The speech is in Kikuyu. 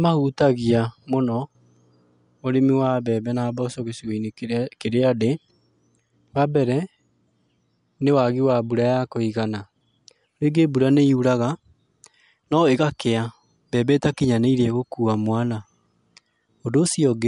mahutagia mũno ũrĩmi wa mbembe na mboco gĩcigo-inĩ kĩrĩa ndĩ, wa mbere, ni wagi wa mbura ya kũigana, rĩngĩ mbura nĩ yuraga no ĩgakĩa mbembe ĩtakinyanĩirie gũkua mwana. Ũndũ ucio ũngĩ